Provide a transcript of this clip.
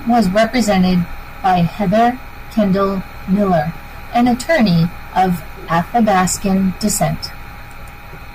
was represented by Heather Kendall-Miller, an attorney of Athabascan descent.